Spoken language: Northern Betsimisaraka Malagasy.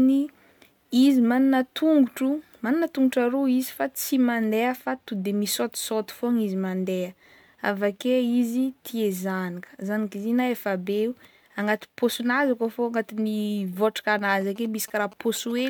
ediny izy managna tongotro managna tongotro aroa izy fa tsy mandeha fa to de misaotisaoty fogna izy mandeha avake izy tia zanaka zanak'izy na efa be o agnaty paosinazy akao fô agnatin'ny vôtrakanazy ake misy karaha paosy hely